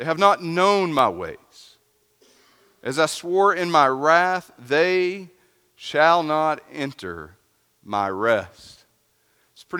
have not known my ways. As I swore in my wrath, they shall not enter my rest. It's pretty